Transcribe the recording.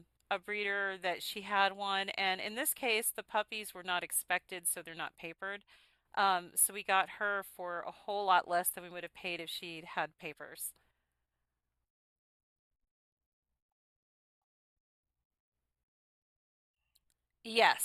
a breeder that she had one, and in this case, the puppies were not expected, so they're not papered. Um, so we got her for a whole lot less than we would have paid if she'd had papers. Yes,